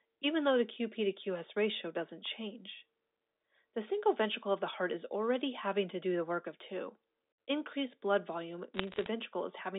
even though the QP to QS ratio doesn't change. The single ventricle of the heart is already having to do the work of two. Increased blood volume means the ventricle is having